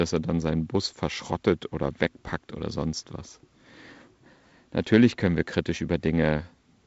dass er dann seinen Bus verschrottet oder wegpackt oder sonst was. Natürlich können wir kritisch über Dinge